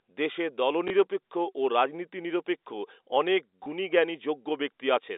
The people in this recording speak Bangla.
দেশে দলনিরপেক্ষ ও রাজনীতি নিরপেক্ষ, অনেক গুণীজ্ঞানী যোগ্য ব্যক্তি আছেন